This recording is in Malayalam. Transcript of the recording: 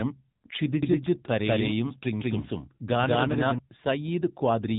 ക്ഷിതിജ് തരെയും സ്ട്രിങ്സും ഗാനരചന സഈദ് ക്വാദ്രിയും